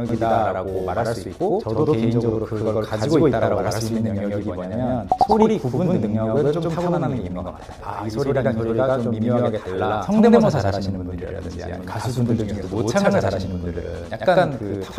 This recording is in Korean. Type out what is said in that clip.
영역이다라고 말할 수 있고 저도 개인적으로 그걸 가지고 있다라고 말할 수 있는 영역이 뭐냐면 소리 구분 능력은 좀 타고나는 게 있는 것 같아요 아이 소리랑 이 소리가 좀 미묘하게 달라 성대모사 잘하시는 분들이라든지 아니면 가수분들 중에서도 모창을 잘하시는 분들은 약간 그